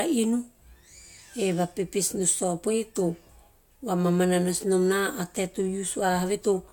inu eve a purpose no sopo ei to vamamana nasu nom na a te to use vahaha have to